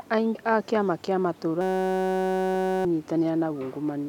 aingĩ a kĩama kĩa matũũra makinyitanĩra na ungumania